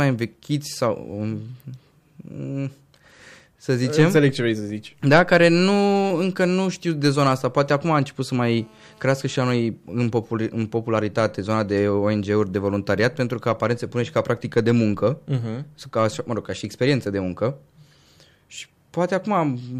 mai învechiți sau În, mm, să zicem. Înțeleg ce vrei să zici. Da, care nu, încă nu știu de zona asta. Poate acum a început să mai crească și a noi în, popul, în popularitate zona de ONG-uri de voluntariat, pentru că aparent se pune și ca practică de muncă, uh-huh. ca, mă rog, ca și experiență de muncă. Și poate acum,